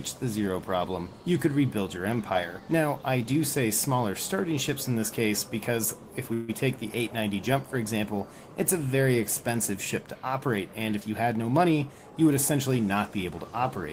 the zero problem, you could rebuild your empire. Now, I do say smaller starting ships in this case because if we take the 890 jump for example, it's a very expensive ship to operate and if you had no money, you would essentially not be able to operate